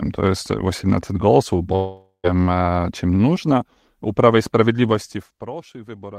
то есть 18 голосов больше, чем, чем нужно. У Prawej Sprawiedliwości w proszych wyborach